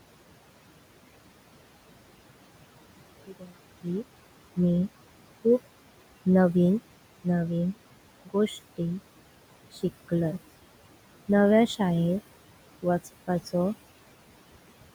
माझ्या खातीर बारा वर्षां असला। किदेच की मी खूप नवीन नवीन गोष्टी शिकलय नव्य। शाळ्यान वायपाचो